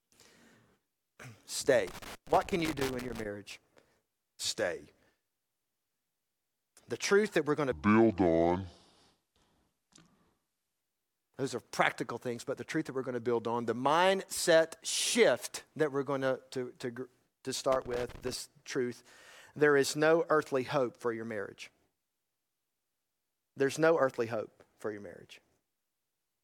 Stay. What can you do in your marriage? Stay. The truth that we're going to build on, those are practical things, but the truth that we're going to build on, the mindset shift that we're going to, to, to, to start with, this truth, there is no earthly hope for your marriage. There's no earthly hope for your marriage.